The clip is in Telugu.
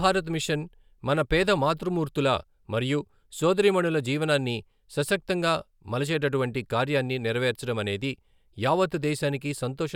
భారత్ మిషన్ మన పేద మాతృమూర్తుల మరియు సోదరీమణుల జీవనాన్ని సశక్తంగా మలచేటటువంటి కార్యాన్ని నెరవేర్చడం అనేది యావత్తు దేశానికి